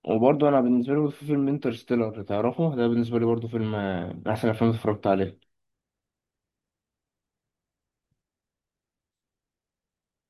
وبرضه انا بالنسبه لي برضه في فيلم انترستيلر تعرفه ده بالنسبه لي برضه فيلم آه، من احسن افلام اتفرجت عليه